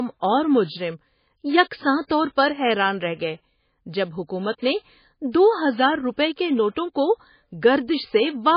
اور مجرم یکساں طور پر حیران رہ گئے جب حکومت نے دو ہزار روپے کے نوٹوں کو گردش سے